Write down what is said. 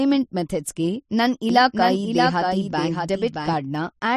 payment ಮೆಥಡ್ಸ್‌ಗೆ ನನ್‌ ಇಲಾಕಾಯೀ ದೇಹಾತಿ ಬ್ಯಾಂಕ್ ಡೆಬಿಟ್‌ ಕಾರ್ಡ್ ನ